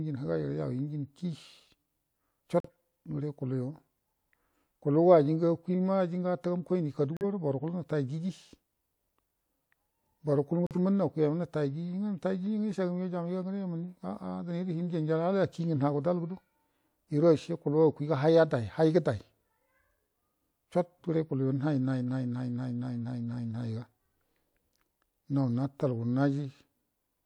hingi you engin higai you engin kakənu you engin kiy gre kulu yo kuluwa ajingu akuimar ajingu akoi kaduwar kuluwa natai jiji borkulu tamman nakuyama nutai jiji esagu migou jamaiga yuma mini a'a bindiyanja alakingu nagudu, alai gudo ase kuluwa akuig haigu dai cod gre kuluguo nai nai naiga naunatalgu naji